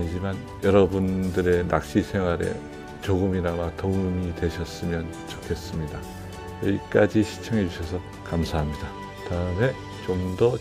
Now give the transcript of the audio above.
아니지만 여러분들의 낚시 생활에 조금이나마 도움이 되셨으면 좋겠습니다. 여기까지 시청해 주셔서 감사합니다. 다음에 좀 더